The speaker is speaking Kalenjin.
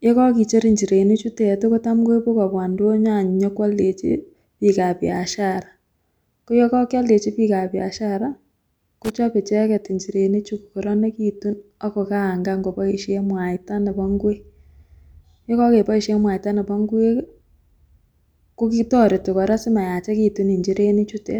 yekokicher njirenik chutet ih kotam koibu kobwa ndonyo any nyokwoldechi biikab biashara koyekokioldechi biikab biashara kochebe icheket njirenichu akokaangaan koboisien mwaita nebo ngwek, yekokeboisien mwaita nebo ngwek ih kotoreti kora simyachekitun njirenik chutet